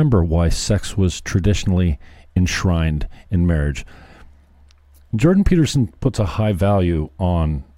remember why sex was traditionally enshrined in marriage. Jordan Peterson puts a high value on,